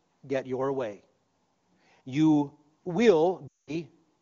get your way. You will be